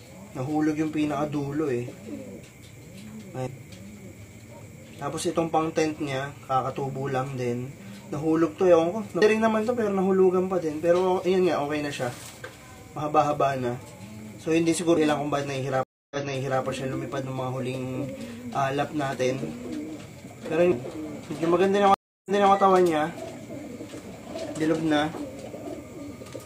nahulog yung pinakadulo eh ayan tapos itong pang tent niya kakatubo lang din nahulog to ewan ko na feathering naman to pero nahulugan pa din pero yun nga okay na siya mahaba-haba na So, hindi siguro dahilan kung bakit nahihirapan siya lumipad ng mga huling uh, lap natin. Pero yan. Medyo maganda yung katawan niya. Dilob na.